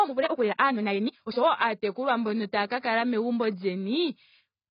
mu vule oku lela aanona yeni oshowo aatekulwa mboko taaka kala megumbo lyeni.